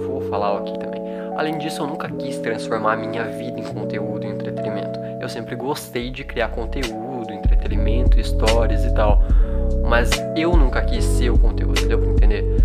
vou falar aqui também. Além disso, eu nunca quis transformar a minha vida em conteúdo e entretenimento eu sempre gostei de criar conteúdo, entretenimento, histórias e tal. Mas eu nunca quis ser o conteúdo, deu pra entender?